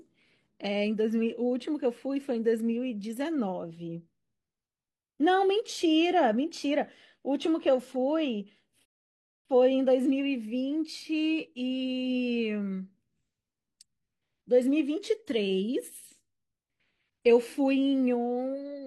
É, em 2000. o último que eu fui foi em 2019. Não, mentira, mentira. O último que eu fui foi em dois mil e vinte vinte e e e dois mil e vinte e três. Eu fui em um